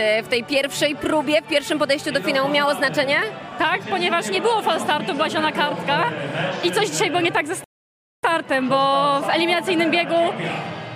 e, w tej pierwszej próbie, w pierwszym podejściu do finału miało znaczenie? tak, ponieważ nie było fal startu, była zielona kartka i coś dzisiaj było nie tak ze startem, bo w eliminacyjnym biegu